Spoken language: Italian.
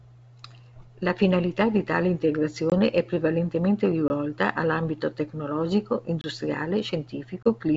La finalità di tale integrazione è prevalentemente rivolta all’ambito tecnologico, industriale, scientifico,